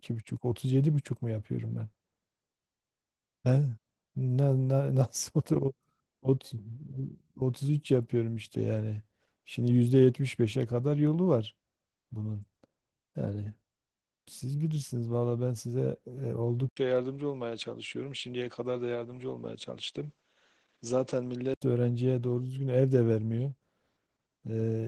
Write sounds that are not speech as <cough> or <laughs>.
buçuk otuz yedi buçuk mu yapıyorum ben? He? Na, na- <laughs> nasıl oldu? Ot- 33 yapıyorum işte yani. Şimdi %75'e kadar yolu var bunun. Yani Siz bilirsiniz valla ben size e, oldukça yardımcı olmaya çalışıyorum. Şimdiye kadar da yardımcı olmaya çalıştım. Zaten millet öğrenciye doğru düzgün ev de vermiyor. E,